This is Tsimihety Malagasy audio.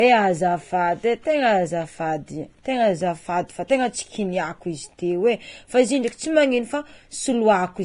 e azafady e tegna azafady tegna azafady fa tegna tsy kiniako izy teo fa izy io ndraiky tsy magnino fa soloàko